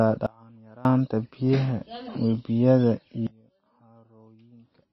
yaraanta biyaha webiyada iyo harooyinka.